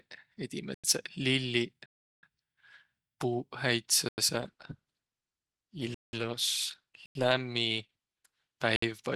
edimädseq lilliq, puuq häitseseq, illos, lämmi, päiv